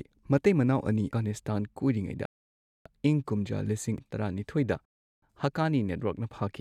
ꯃꯇꯩ ꯃꯅꯥꯎ ꯑꯅꯤ ꯑꯐꯒꯥꯅꯤꯁꯇꯥꯟ ꯀꯣꯢꯔꯤꯉꯩꯗ ꯏꯪ ꯀꯨꯝꯖꯥ ꯂꯤꯁꯤꯡ ꯇꯔꯥꯅꯤꯊꯣꯏꯗ ꯍꯛꯀꯥꯅꯤ ꯅꯦꯠꯋꯥꯛꯅ ꯐꯥꯈꯤ꯫